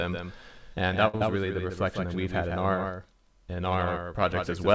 them. And that was really the reflection that we've had in our in our projects as